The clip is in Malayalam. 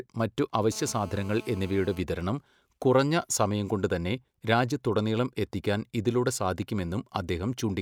മറ്റു അവശ്യസാധനങ്ങൾ എന്നിവയുടെ വിതരണം കുറഞ്ഞ സമയംകൊണ്ട് തന്നെ രാജ്യത്തുടനീളം എത്തിക്കാൻ ഇതിലൂടെ സാധിക്കുമെന്നും അദ്ദേഹം